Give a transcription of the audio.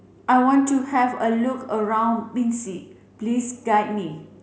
I want to have a look around Minsk Please guide me